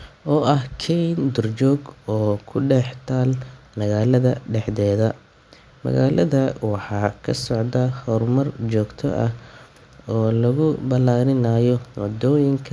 oo ah keyn duurjoog ah oo ku dhex taal magaalada dhexdeeda. Magaalada waxaa ka socda horumar joogto ah oo lagu ballaarinayo wadooyinka,